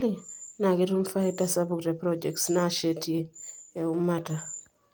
naa ketum faida sapuk te projects nashetie eumata.